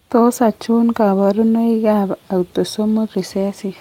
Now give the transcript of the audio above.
Tos achon kabarunaik ab Autosomal recessive